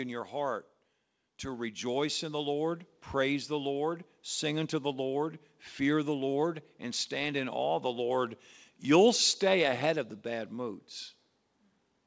and your heart to rejoice in the Lord, praise the Lord, sing unto the Lord, fear the Lord, and stand in awe of the Lord, you'll stay ahead of the bad moods.